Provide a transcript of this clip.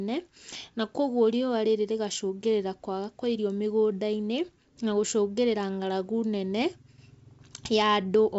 na kogwo rĩũa rĩrĩ rĩgacũngĩrĩra kwaga kwa irio mĩgũnda-inĩ, na gũcũngĩrĩra ng'aragu nene ya andũ